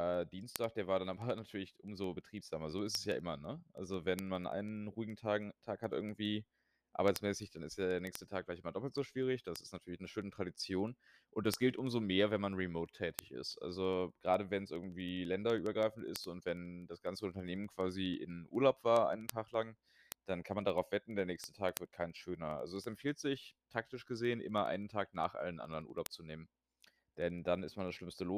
Dienstag, der war dann aber natürlich umso betriebsamer. So ist es ja immer, ne? Also wenn man einen ruhigen Tag, Tag hat irgendwie arbeitsmäßig, dann ist ja der nächste Tag gleich immer doppelt so schwierig. Das ist natürlich eine schöne Tradition. Und das gilt umso mehr, wenn man remote tätig ist. Also gerade wenn es irgendwie länderübergreifend ist und wenn das ganze Unternehmen quasi in Urlaub war einen Tag lang, dann kann man darauf wetten, der nächste Tag wird kein schöner. Also es empfiehlt sich, taktisch gesehen, immer einen Tag nach allen anderen Urlaub zu nehmen. Denn dann ist man das Schlimmste